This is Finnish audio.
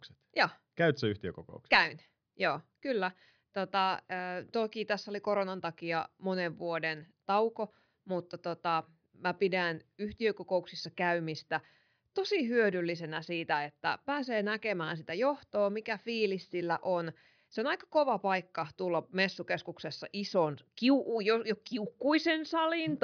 Joo. Käytkö yhtiökokoukset? Käyn, joo, kyllä. Tota, toki tässä oli koronan takia monen vuoden tauko, mutta tota, mä pidän yhtiökokouksissa käymistä tosi hyödyllisenä siitä, että pääsee näkemään sitä johtoa, mikä fiilis sillä on – se on aika kova paikka tulla messukeskuksessa ison, kiu, jo, jo kiukkuisen salin